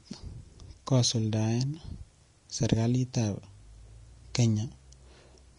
kosuldaen serkalitap Kenya